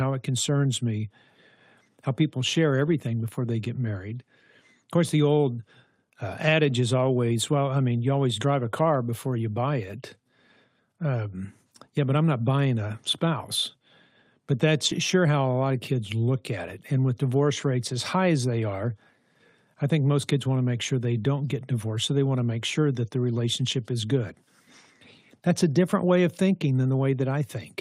how it concerns me how people share everything before they get married. Of course, the old uh, adage is always, well, I mean, you always drive a car before you buy it. Um, yeah, but I'm not buying a spouse. But that's sure how a lot of kids look at it. And with divorce rates as high as they are, I think most kids want to make sure they don't get divorced. So they want to make sure that the relationship is good. That's a different way of thinking than the way that I think.